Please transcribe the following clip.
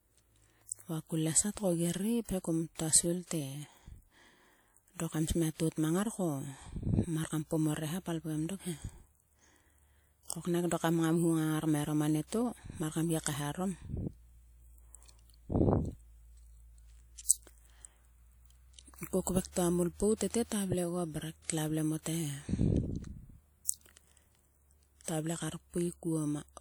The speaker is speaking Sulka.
Va ku les katko gi lreip he kum ktua svil te dok kam simta toot mang ngar ko mar kam kpom o reha paigaem dok he koknaik dok kam ngamhu ngang ngar kmeharom anieto mar kam gi kaeharom. Ko kvek to a mulpou tete ta vle oguo mrek. Tla vle mote e. ta vle kar kpui kuon ma